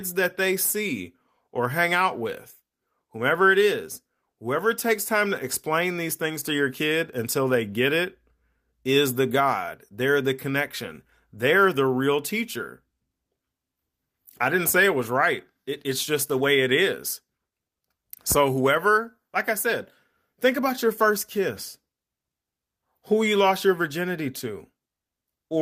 that they see or hang out with, whomever it is, whoever takes time to explain these things to your kid until they get it is the God. They're the connection. They're the real teacher. I didn't say it was right. It, it's just the way it is. So, whoever, like I said, think about your first kiss, who you lost your virginity to, or